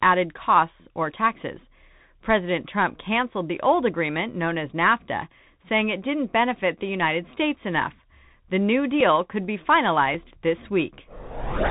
added costs or taxes. President Trump canceled the old agreement, known as NAFTA, saying it didn't benefit the United States enough. The new deal could be finalized this week.